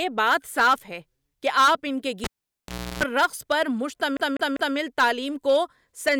بات صاف ہے کہ آپ ان کے رقص پر مشتمل تعلیم کو